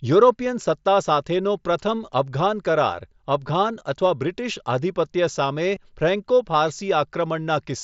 European સત્તા સાથેનો પ્રથમ અફઘાન કરાર, અફઘાન અથવા બ્રિટિશ આધિપત્ય સામે ફ્રેન્કો ફારસી આક્રમણના